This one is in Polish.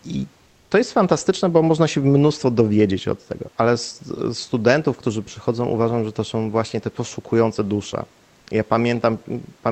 I to jest fantastyczne, bo można się mnóstwo dowiedzieć od tego, ale studentów, którzy przychodzą, uważam, że to są właśnie te poszukujące dusze, ja pamiętam,